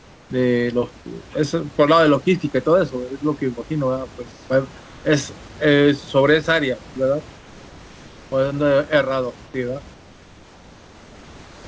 de lo- es por lado de logística y todo eso, es lo que imagino, ¿verdad? Pues, bueno, es eh, sobre esa área, ¿verdad? O ando errado, sí, ¿verdad?